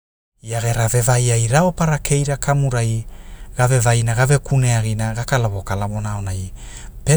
ia gera ve vai ai raopara keira kamurai gave vaina gave kuneagina ga kalawo kalawona aonai,